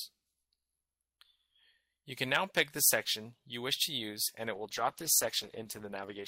You can now pick the section you wish to use and it will drop this section into the navigation